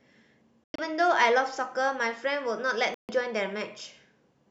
even though I love soccer my friend would not let join their match